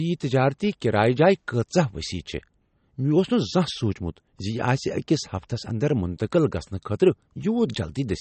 یہ تجٲرتی کرایہ جاے کٲژاہ وسیع چھےٚ۔ مےٚ اوس نہٕ زانٛہہ سوچمت ز یہ آسہ أکس ہفتس اندر منتقل گژھنہٕ خٲطرٕ یوٗت جلدی